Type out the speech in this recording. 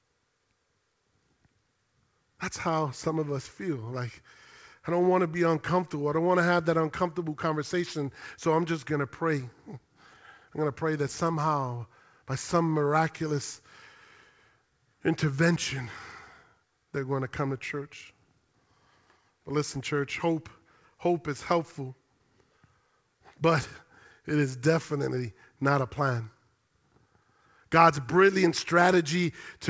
That's how some of us feel. Like, I don't want to be uncomfortable. I don't want to have that uncomfortable conversation. So I'm just going to pray. I'm going to pray that somehow, by some miraculous intervention, they're going to come to church. But listen, church, hope, hope is helpful, but it is definitely not a plan. God's brilliant strategy to